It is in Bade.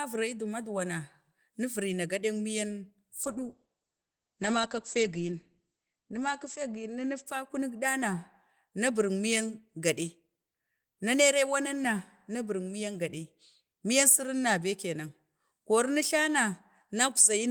virayi du maduwa, ni viraga dek miyan hudu, maka tee giyin, maki fee giyin na əkfa kunik ɗana, na buring miyan gaɗe, na ne rik wanan na na buring miyan gaɗei, miyan sirin na bei kenan, koro nəngla na nakza yina,